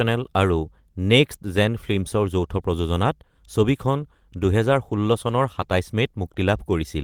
আৰু Next Gen ফিল্মছৰ যৌথ প্ৰযোজনাত ছবিখন ২০১৬ চনৰ ২৭ মে’ত মুক্তি লাভ কৰিছিল।